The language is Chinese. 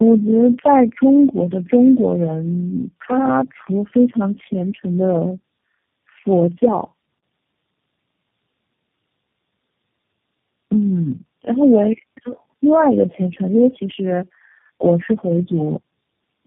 我觉得在中国的中国人，他除了非常虔诚的佛教，嗯然后我也另外一个虔诚，因为其实我是回族，